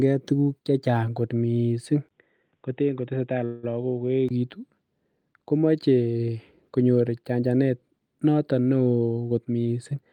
gee tuguk chechang missing kot missing koten kotesetai lagok koeechekitu komoche konyor chanjanet noton neo kot missing